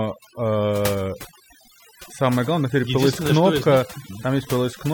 э, самое главное, теперь появилась кнопка, из... там есть появилась